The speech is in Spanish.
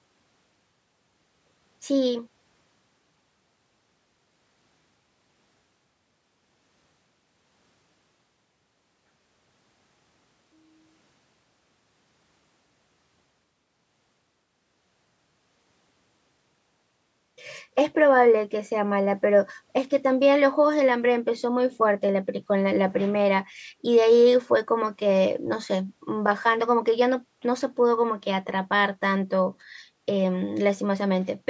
Sí, Es probable que sea mala, pero es que también los Juegos del Hambre empezó muy fuerte la pri- con la, la primera y de ahí fue como que, no sé, bajando, como que ya no, no se pudo como que atrapar tanto em, lastimosamente,